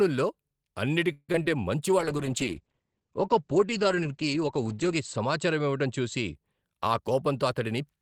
నిపుణుల్లో అన్నిటికంటే మంచివాళ్ల గురించి ఒక పోటీదారునికి ఒక ఉద్యోగి సమాచారం ఇవ్వటం చూసి, ఆ కోపంతో అతడిని